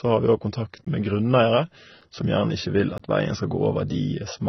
så har vi òg kontakt med grunneiere som gjerne ikke vil at veien skal gå over deres